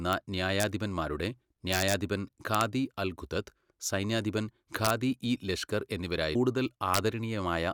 ന്യായാധിപന്മാരുടെ ന്യായാധിപൻ ഖാദി അല് ഖുദത്ത്, സൈന്യാധിപൻ ഖാദി യി ലഷ്കർ എന്നിവരായിരുന്നു കൂടുതൽ ആദരണീയമായ